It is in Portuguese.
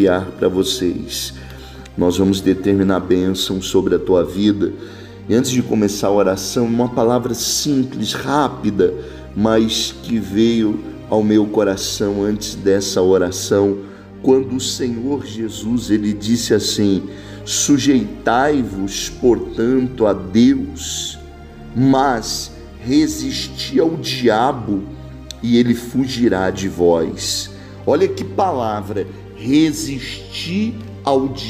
enviar para vocês. Nós vamos determinar bênção sobre a tua vida. E antes de começar a oração, uma palavra simples, rápida, mas que veio ao meu coração antes dessa oração, quando o Senhor Jesus ele disse assim: Sujeitai-vos, portanto, a Deus, mas resisti ao diabo e ele fugirá de vós. Olha que palavra, resistir ao